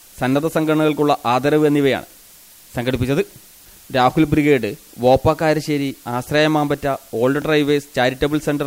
സന്നദ്ധ സംഘടനകൾക്കുള്ള ആദരവ് എന്നിവയാണ് സംഘടിപ്പിച്ചത് രാഹുൽ ബ്രിഗേഡ് വോപ്പാക്കാരശ്ശേരി ആശ്രയമാമ്പറ്റ ഓൾഡ് ഡ്രൈവേഴ്സ് ചാരിറ്റബിൾ സെന്റർ